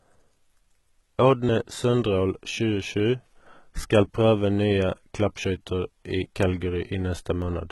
Ådne Søndrål (27) skal prøve nye klappskøyter i Calgary i neste måned.